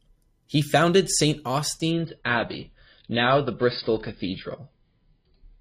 He founded Saint Augustine's Abbey, now the Bristol Cathedral.